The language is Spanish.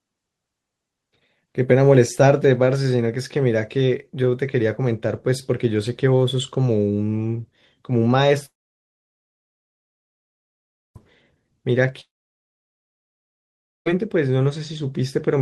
Qué pena molestarte, parce, sino que es que mira que yo te quería comentar, pues, porque yo sé que vos sos como un, como un maestro Mira actualmente, pues, no, no sé si supiste, pero me